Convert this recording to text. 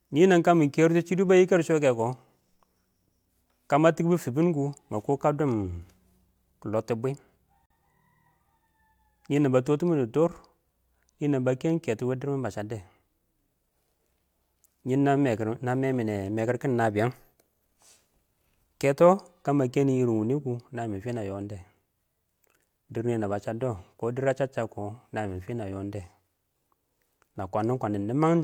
Nɪnəng mɪ kɛrɪ sɪdɪ bə yɪkɛn sɔ kɛ kɔ kə mə tɪkbʊ fibin kʊ ma kɔm dɔɔm kɪ lɔttɪ bwɪm, nɪnəng ba tɔtimin dɪ toor, ninɛng mee kɛ keto wɪ nɪngdɪrmɪn mə chəkdɔ nɪn nə mɛkɪr naꞌ mɛmɪnɛ mɛkərkɪn nəbɪyəng kɛtɔ ɪng kə məkɛnɪ ɪrɪn wʊnʊ kʊ nəyi̱mɪn fɪn nə yɔɔn dɛ dɪrr nɪn də bə chən dɔ kɔ dɪɪr ə chəccha̱b kɔ na yimun fɪn da na yonde. Na kwandin kwando nɪmənchəng